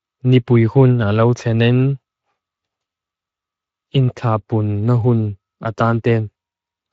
Nipui hun an lo tenen inkapun na hun atanten,